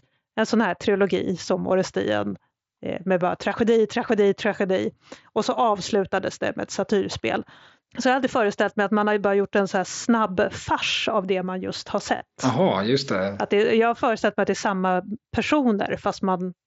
en sån här trilogi som Orestien eh, med bara tragedi, tragedi, tragedi och så avslutades det med ett satyrspel. Så jag har alltid föreställt mig att man har bara gjort en så här snabb fars av det man just har sett. Jaha, just det. Att det, Jag har föreställt mig att det är samma personer fast man